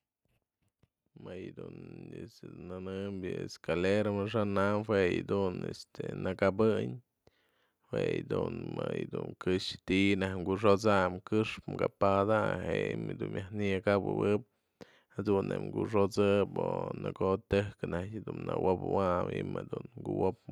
Më yë dun ejt's dun nënëm escalera amaxa'an am jue yë dun este nakapëndy, jue yë dun më yë dun këxë ti'i naj kuxo'ota'any kë'ëxpë kä padanyë je yë dun myajnënëkapëwëp jadun je mkuxo'osëp o në ko'o tëjk najty dun nëwopëwayn ji'im dun kuwo'op